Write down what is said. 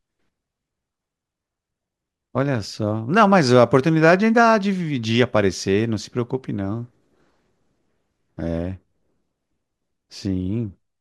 Olha só. Não, mas a oportunidade ainda há de, de aparecer, não se preocupe, não. É, sim.